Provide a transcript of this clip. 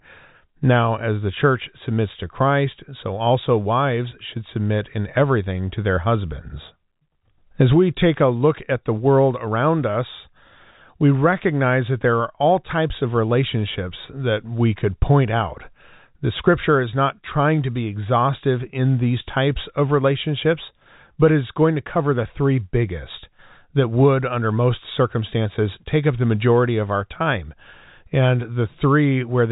Now, as the church submits to Christ, so also wives should submit in everything to their husbands. As we take a look at the world around us, we recognize that there are all types of relationships that we could point out. The scripture is not trying to be exhaustive in these types of relationships, but is going to cover the three biggest that would, under most circumstances, take up the majority of our time and the three where